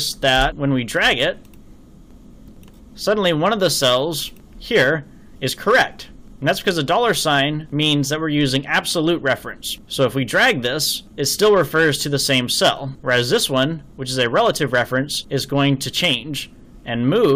that when we drag it, suddenly one of the cells here is correct. And that's because a dollar sign means that we're using absolute reference. So if we drag this, it still refers to the same cell, whereas this one, which is a relative reference, is going to change and move